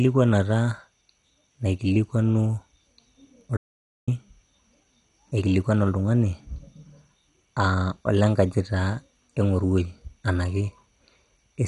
enkikikwanata naikilikwanu , aikilikwan oltungani aa ole nkaji taa engoruoi anake e